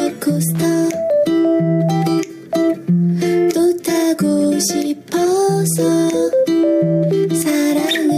또 타고 싶